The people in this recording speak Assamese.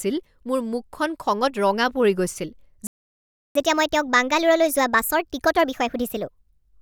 মোৰ মুখখন খঙত ৰঙা পৰি গৈছিল যেতিয়া মই তেওঁক বাংগালোৰলৈ যোৱা বাছৰ টিকটৰ বিষয়ে সুধিছিলো।